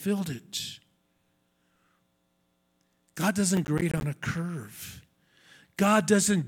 fulfilled it. God doesn't grade on a curve. God doesn't